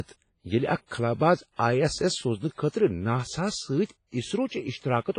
ییٚلہ اکھ خلاباز آیی ایس ایس سوزنہٕ خٲطرٕ ناساہس سۭتۍ اسرو چِہ شراکتُك